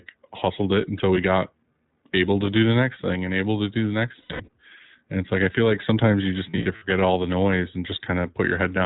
hustled it until we got able to do the next thing and able to do the next thing. And it's like, I feel like sometimes you just need to forget all the noise and just kind of put your head down